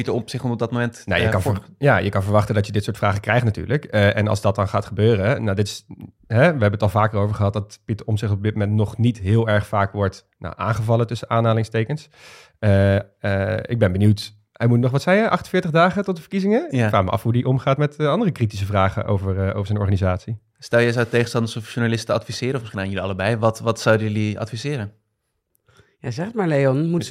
Pieter op zich om op dat moment. Nou, eh, kan Ja, je kan verwachten dat je dit soort vragen krijgt natuurlijk. Eh, en als dat dan gaat gebeuren, nou, dit is, hè, we hebben het al vaker over gehad dat Pieter om zich op dit moment nog niet heel erg vaak wordt nou, aangevallen tussen aanhalingstekens. Eh, ik ben benieuwd. Hij moet nog, wat zei 48 dagen tot de verkiezingen? Ja. Ik me af hoe die omgaat met andere kritische vragen over, over zijn organisatie. Stel, je zou tegenstanders of journalisten adviseren, of misschien aan jullie allebei. Wat, wat zouden jullie adviseren? Ja, zeg het maar, Leon. Moeten ze